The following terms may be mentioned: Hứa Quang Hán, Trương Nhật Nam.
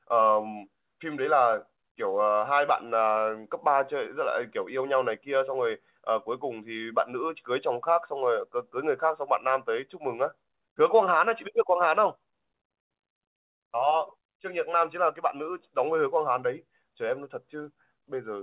ờ, phim đấy là kiểu ờ, hai bạn ờ, cấp 3 chơi rất là kiểu yêu nhau này kia xong rồi ờ, cuối cùng thì bạn nữ cưới chồng khác xong rồi cớ- cưới người khác xong bạn nam tới chúc mừng á. Hứa Quang Hán á, chị biết Hứa Quang Hán không? đó Trương Nhật Nam chính là cái bạn nữ đóng với Hứa Quang Hán đấy trời em nói thật chứ bây giờ